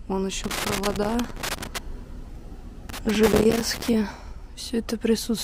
вон еще провода, железки, все это присутствует,